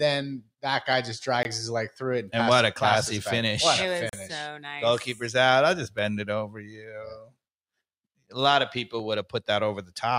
then that guy just drags his leg through it. And, and what a classy finish. it finish. so nice. Goalkeeper's out. I'll just bend it over you a lot of people would have put that over the top.